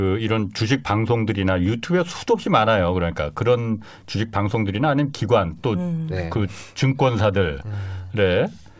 그 이런 주식 방송들이나 유튜브에 수도 없이 많아요. 그러니까 그런 주식 방송들이나 아니면 기관 또그 음. 네. 그 증권사들 음. 그